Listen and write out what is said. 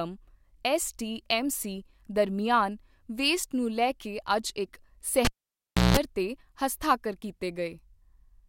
SDMC ਦਰਮਿਆਨ waste ਨੂੰ ਲੈ ਕੇ ਅੱਜ ਇੱਕ ਸਹਿਮਤੀ ਤੇ ਹਸਤਾਖਰ ਕੀਤੇ ਗਏ।